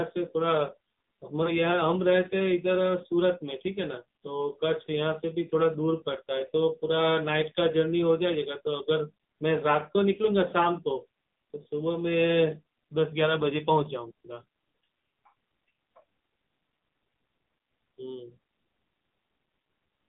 से थोड़ा हम यहाँ हम रहते हैं इधर सूरत में ठीक है ना तो कच्छ यहाँ से भी थोड़ा दूर पड़ता है तो पूरा नाइट का जर्नी हो जाएगा तो अगर मैं रात को निकलूंगा शाम को तो सुबह में दस ग्यारह बजे पहुंच जाऊंगा हम्म